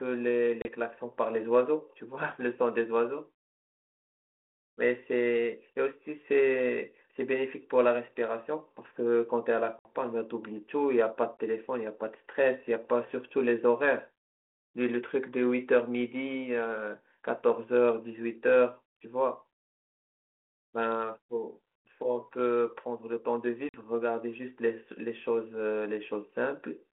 les, les klaxons par les oiseaux, tu vois, le son des oiseaux. Mais c'est, et aussi, c'est, c'est bénéfique pour la respiration parce que quand tu es à la campagne, ben, t'oublies tout, il n'y a pas de téléphone, il n'y a pas de stress, il n'y a pas surtout les horaires. Le, le truc de huit heures midi, euh, quatorze heures dix-huit heures tu vois. Ben, faut, faut un peu prendre le temps de vivre, regarder juste les, les choses, euh, les choses simples